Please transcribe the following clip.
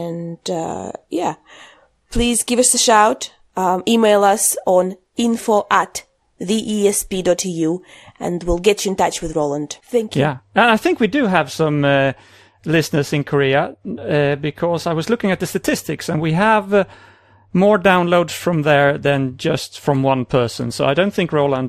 and uh, yeah, please give us a shout. Um, email us on info at theesp.eu and we'll get you in touch with Roland. Thank you. Yeah. And I think we do have some. Uh listeners in Korea uh, because I was looking at the statistics and we have uh, more downloads from there than just from one person. So I don't think Roland